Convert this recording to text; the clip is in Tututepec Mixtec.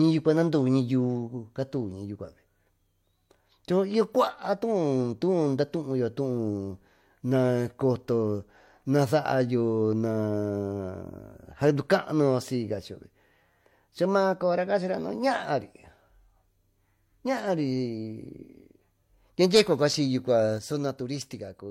ñiyucua naa duviñi yuu catuviñi yucua y yo cua tuu daa tuuyo tuú nacotoyo nasaayo saandu caanuyo chamara coyora cachirañaary ñaary dyia diyecua cue cuvi zona turística cubi